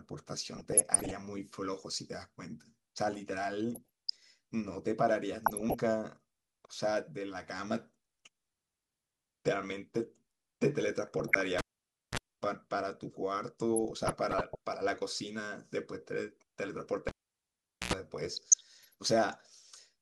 teletransportación te haría muy flojo si te das cuenta. O sea, literal, no te pararías nunca, o sea, de la cama realmente te teletransportaría pa- para, tu cuarto, o sea, para, para la cocina, después te teletransportarías después, o sea,